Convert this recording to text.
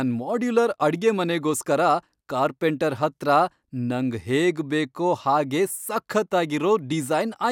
ನನ್ ಮಾಡ್ಯುಲರ್ ಅಡ್ಗೆಮನೆಗೋಸ್ಕರ ಕಾರ್ಪೆಂಟರ್ ಹತ್ರ ನಂಗ್ ಹೇಗ್ ಬೇಕೋ ಹಾಗೇ ಸಖತ್ತಾಗಿರೋ ಡಿಸೈನ್